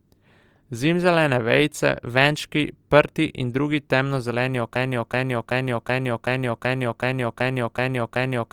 Zimzelene vejice, venčki, prti in drugi temno zeleni